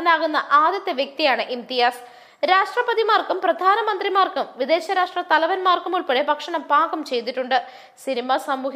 അർഹനാകുന്ന ആദ്യത്തെ വ്യക്തിയാണ് ഇംതിയാസ് രാഷ്ട്രപതിമാർക്കും പ്രധാനമന്ത്രിമാർക്കും വിദേശ രാഷ്ട്ര തലവന്മാർക്കും ഉൾപ്പെടെ ഭക്ഷണം പാകം ചെയ്തിട്ടുണ്ട് സിനിമ സാമൂഹ്യ